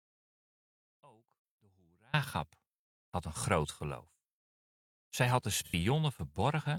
hoeragab had een groot geloof. Zij had de spionnen verborgen